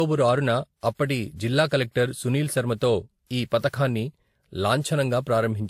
October ఆరున, అప్పటి జిల్లా కలెక్టర్ సునీల్ శర్మతో, ఈ పథకాన్ని లాంఛనంగా ప్రారంభించారు.